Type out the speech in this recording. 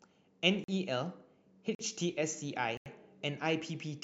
N E L H T S C I and I P P